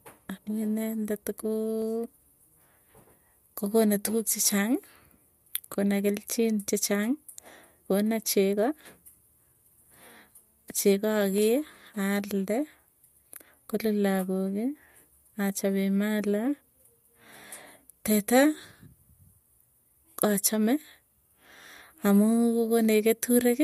amuu inedet koo kokono tukuk chechang, konakelchin chechang kona chegoo, chegoo akee alde koluu lagooki, achapee mala teta achame amuu kokonech ketureki